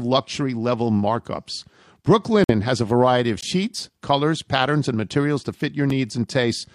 luxury level markups. Brooklinen has a variety of sheets, colors, patterns, and materials to fit your needs and tastes.